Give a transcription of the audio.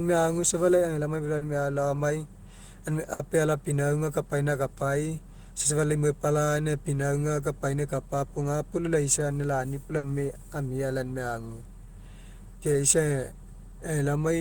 aunimai agu safa ega laomai felo lau aunimai alaoamai aunimai apea alao apinauga kapaina akapai isa safa lau inau epalagaina epinauga kapaina ekapa puo gapuo laisa anina lani puo lai aunimai amia lai aunimai ague. Ke usa ega laomai